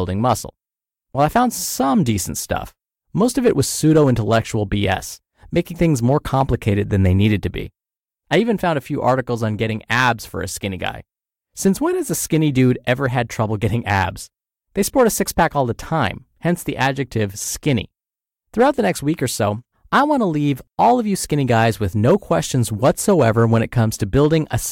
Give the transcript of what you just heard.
building muscle. Well, I found some decent stuff. Most of it was pseudo intellectual BS making things more complicated than they needed to be. I even found a few articles on getting abs for a skinny guy. Since when has a skinny dude ever had trouble getting abs? They sport a six pack all the time, hence the adjective skinny. Throughout the next week or so, I want to leave all of you skinny guys with no questions whatsoever when it comes to building a